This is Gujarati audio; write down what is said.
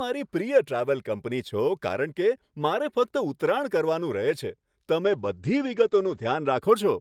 મારી પ્રિય ટ્રાવેલ કંપની છો કારણ કે મારે ફક્ત ઉતરાણ કરવાનું રહે છે. તમે બધી વિગતોનું ધ્યાન રાખો છો.